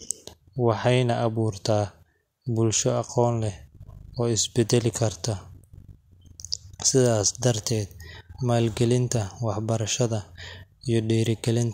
waxeyna aburta bulsha aqon leh oo isbadeli karta sidas dartet malgelinta waxbarashada iyo dhirigelinta